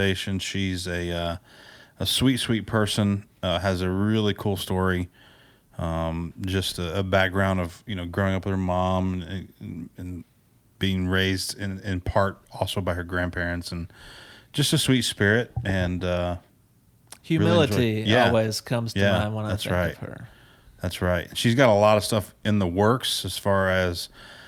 conversation. She's a uh, a sweet, sweet person. Uh, has a really cool story. Um, just a, a, background of you know growing up with her mom and, and being raised in, in part also by her grandparents and just a sweet spirit and uh, humility really yeah. always comes to yeah, mind when I think right. of her. That's right. She's got a lot of stuff in the works as far as